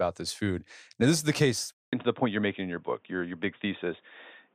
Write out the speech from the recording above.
about this food. Now, this is the case. We're getting to the point you're making in your book, your your big thesis.